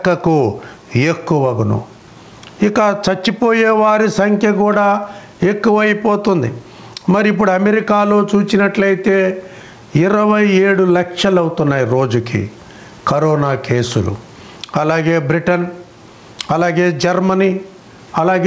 లెక్కకు ఎక్కువగును ఇక చచ్చిపోయే వారి సంఖ్య కూడా ఎక్కువైపోతుంది మరి ఇప్పుడు అమెరికాలో చూచినట్లయితే ఇరవై ఏడు లక్షలు అవుతున్నాయి రోజుకి కరోనా కేసులు అలాగే బ్రిటన్ అలాగే జర్మనీ అలాగే